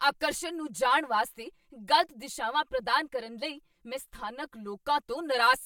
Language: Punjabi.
ਆਕਰਸ਼ਣ ਨੂੰ ਜਾਣ ਵਾਸਤੇ ਗ਼ਲਤ ਦਿਸ਼ਾਵਾਂ ਪ੍ਰਦਾਨ ਕਰਨ ਲਈ ਮੈਂ ਸਥਾਨਕ ਲੋਕਾਂ ਤੋਂ ਨਾਰਾਜ਼